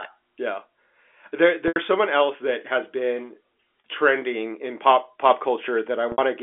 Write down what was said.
Yeah. There, there's someone else that has been trending in pop pop culture that I want to